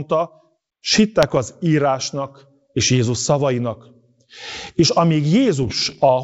mondta, sittek az írásnak, és Jézus szavainak. És amíg Jézus a